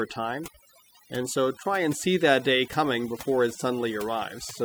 time. And so try and see that day coming before it suddenly arrives. So